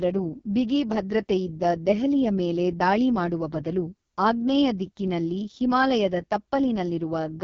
ಬಿಗಿ ಭದ್ರತೆಯಿದ್ದ ದೆಹಲಿಯ ಮೇಲೆ ದಾಳಿ ಮಾಡುವ ಬದಲು ಆಗ್ನೇಯ ದಿಕ್ಕಿನಲ್ಲಿ ಹಿಮಾಲಯದ ತಪ್ಪಲಿನಲ್ಲಿರುವ